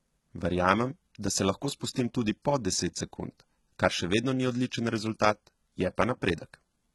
Verjamem, da se lahko spustim tudi pod deset sekund, kar še vedno ni odličen rezultat, je pa napredek.